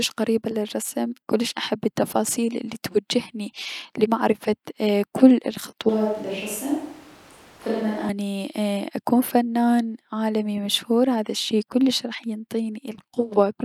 قريبة للرسم كلش احب التفاصيل الي توجهني لمعرفة كل الخطوات للرسم، فاني احب فلمن اني اكون فنان عالمي مشهور هذا الشي كلش راح ينطيني القوة و